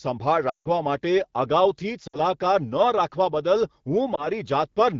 સંભાળ રાખવા માટે અગાઉથી જ સલાહકાર ન રાખવા બદલ હું મારી જાત પર